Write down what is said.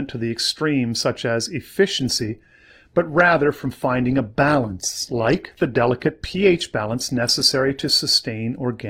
to the extreme, such as efficiency, but rather from finding a balance, like the delicate pH balance necessary to sustain organic